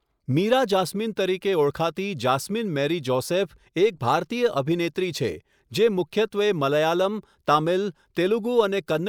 Meera Jasmine તરીકે ઓળખાતી Jasmine Mary Joseph એક ભારતીય અભિનેત્રી છે, જે મુખ્યત્વે મલયાલમ, તામિલ, તેલુગુ અને